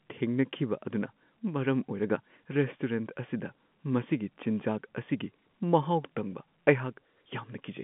ꯊꯦꯡꯅꯈꯤꯕ ꯑꯗꯨꯅ ꯃꯔꯝ ꯑꯣꯏꯔꯒ ꯔꯦꯁꯇꯨꯔꯦꯟꯠ ꯑꯁꯤꯗ ꯃꯁꯤꯒꯤ ꯆꯤꯟꯖꯥꯛ ꯑꯁꯤꯒꯤ ꯃꯍꯥꯎ ꯇꯪꯕ ꯑꯩꯍꯥꯛ ꯌꯥꯝꯅ ꯀꯤꯖꯩ꯫